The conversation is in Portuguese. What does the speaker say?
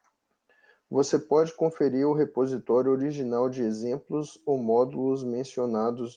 Você pode conferir o repositório original de exemplos ou módulos mencionados